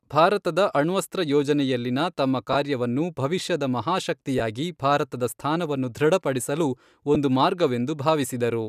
ಭಾರತದ ಅಣ್ವಸ್ತ್ರ ಯೋಜನೆಯಲ್ಲಿನ ತಮ್ಮ ಕಾರ್ಯವನ್ನು ಭವಿಷ್ಯದ ಮಹಾಶಕ್ತಿಯಾಗಿ ಭಾರತದ ಸ್ಥಾನವನ್ನು ದೃಢಪಡಿಸಲು ಒಂದು ಮಾರ್ಗವೆಂದು ಭಾವಿಸಿದರು.